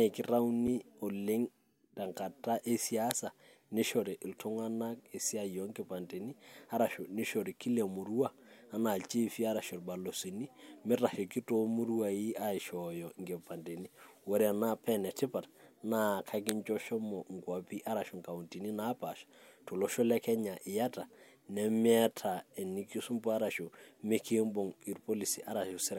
kitayuni tenkata esiasa nishore iltung'anak esiai oonkipandeni arashu nishore kila emurua enaa ilchifi arashu ilbalozini mitasheiki toomuruai aishooyo nkipandeni ore ena paa enetipat naa kakincho shomo inkuapi arashu mkauntoni naapaasha tolosho le Kenya nemiata enikisumbuaa ashu mikiimbung' irpolisi arashu